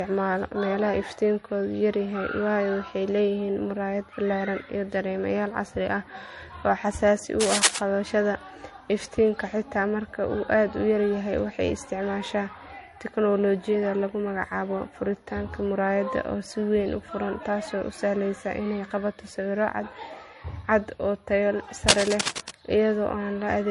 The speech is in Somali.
isticmaalo meelaha iftiinkoodu yar yahay waayo waxay leedahay muraayad ballaaran iyo dareemayaal casri ah oo xasaasi u ah qabashada iftiinka xitaa marka uu aad u yar yahay waxay isticmaashaa tignoolajiyada lagu magacaabo furitaanka muraayadda oo si weyn u furan taasoo u sahlaysa inay qabato sawirro cadcad oo tayo sare leh iyadoo aan la